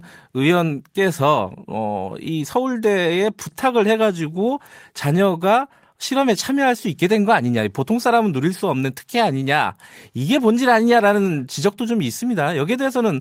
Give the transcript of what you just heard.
의원께서 어 이 서울대에 부탁을 해가지고 자녀가 실험에 참여할 수 있게 된 거 아니냐 보통 사람은 누릴 수 없는 특혜 아니냐 이게 본질 아니냐라는 지적도 좀 있습니다 여기에 대해서는